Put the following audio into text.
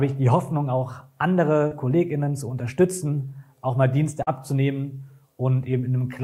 ich die Hoffnung, auch andere KollegInnen zu unterstützen, auch mal Dienste abzunehmen und eben in einem